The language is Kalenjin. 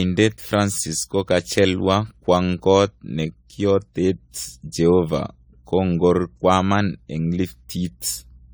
Francis kokachelwa kwang kot ne kiotet jehova kongor kwaman en liftit